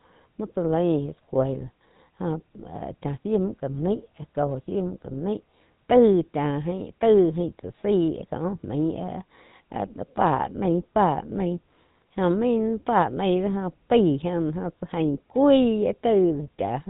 muo tsá lain escuela joh cha shiu múh cá nai kóh shiu muh ca nái taig cha jain taig ain tsá sai có maih áh-áh páh naí páh oh main naí pah nai do oh pai jó tsá jain cuí áh taig do chá